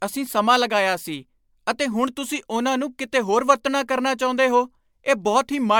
ਅਸੀਂ ਸਮਾਂ ਲਗਾਇਆ ਸੀ , ਅਤੇ ਹੁਣ ਤੁਸੀਂ ਉਨ੍ਹਾਂ ਨੂੰ ਕਿਤੇ ਹੋਰ ਵਰਤਣਾ ਕਰਨਾ ਚਾਹੁੰਦੇ ਹੋ? ਇਹ ਬਹੁਤ ਹੀ